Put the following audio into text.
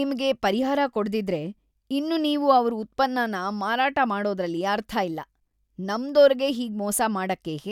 ನಿಮ್ಗೆ ಪರಿಹಾರ ಕೊಡ್ದಿದ್ರೆ, ಇನ್ನು ನೀವು ಅವ್ರ್‌ ಉತ್ಪನ್ನನ ಮಾರಾಟ ಮಾಡೋದ್ರಲ್ಲಿ ಅರ್ಥ ಇಲ್ಲ, ನಂಬ್ದೋರ್ಗೆ ಹೀಗ್‌ ಮೋಸ ಮಾಡಕ್ಕೆ